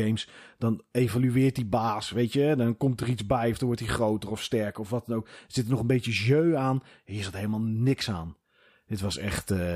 games. Dan evolueert die baas, weet je. Dan komt er iets bij of dan wordt hij groter of sterker of wat dan ook. Er zit er nog een beetje jeu aan. Hier zat helemaal niks aan. Dit was echt... Eh,